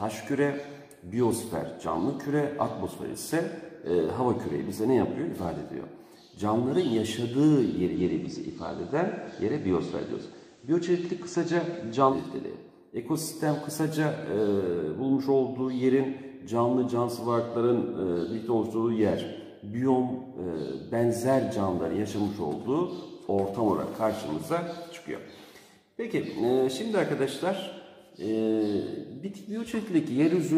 taş küre, biyosfer canlı küre, atmosfer ise e, hava küreyi bize ne yapıyor? ifade ediyor. Canlıların yaşadığı yeri bize ifade eden yere biyosfer diyoruz. Biyoçeşitlilik kısaca canlı çeşitliliği. Ekosistem kısaca e, bulmuş olduğu yerin canlı cansız varlıkların e, birlikte oluşturduğu yer. Biyom e, benzer canlıların yaşamış olduğu ortam olarak karşımıza çıkıyor. Peki e, şimdi arkadaşlar e, bitki biyoçeşitlilik yeryüzünde